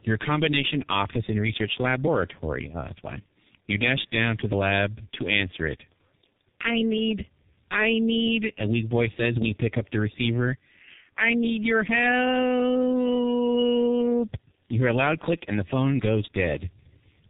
your, combination office and research laboratory. Oh, that's why. You dash down to the lab to answer it. I need, I need, a weak voice says when you pick up the receiver. I need your help. You hear a loud click and the phone goes dead.